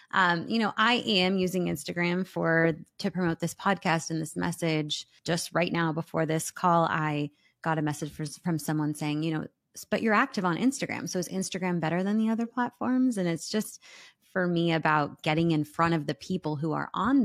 um, you know i am using instagram for to promote this podcast and this message just right now before this call i got a message for, from someone saying you know but you're active on instagram so is instagram better than the other platforms and it's just for me about getting in front of the people who are on